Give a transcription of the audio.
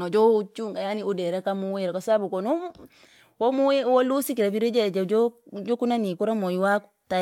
nojo wochunga yaani udire kamuwira kwasaabu konou komuwe wolusikire vili jeje joku jokunanii kura moywi waku.